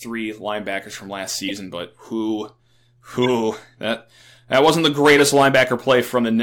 three linebackers from last season, but who, who that that wasn't the greatest linebacker play from the